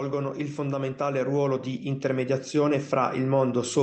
svolgono il fondamentale ruolo di intermediazione fra il mondo